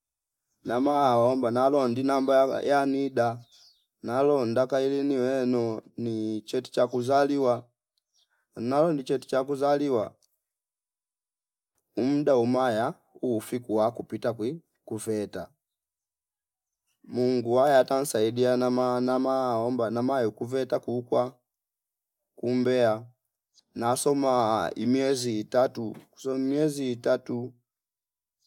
Nama waomba nalondina mbayama ya nida nalo ndaka ili niweno ni cheti cha kuzaliwa naundi cheti cha kuzaliwa uumda umaya ufiku wakupita kwi kuveta Mungu waya ata nisaidia nama- nama omba namayu kuveta kuukwa kumbea nasoma imiezi tatu kusom miezi itatu